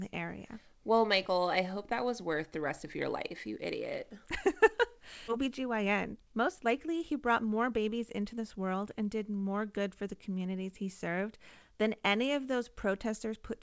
the area. Well, Michael, I hope that was worth the rest of your life, you idiot. OBGYN. Most likely, he brought more babies into this world and did more good for the communities he served than any of those protesters put